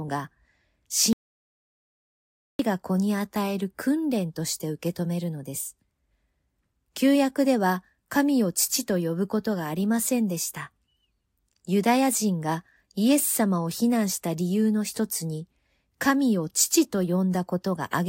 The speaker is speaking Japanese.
うが、新が子に与える訓練として受け止めるのです。旧約では神を父と呼ぶことがありませんでした。ユダヤ人がイエス様を非難した理由の一つに、神を父と呼んだことが挙